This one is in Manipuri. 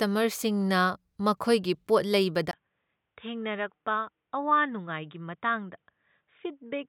ꯀꯁꯇꯃꯔꯁꯤꯡꯅ ꯃꯈꯣꯏꯒꯤ ꯄꯣꯠ ꯂꯩꯕꯗ ꯊꯦꯡꯅꯔꯛꯞ ꯑꯋꯥ ꯅꯨꯡꯉꯥꯏꯒꯤ ꯃꯇꯥꯡꯗ ꯐꯤꯗꯕꯦꯛ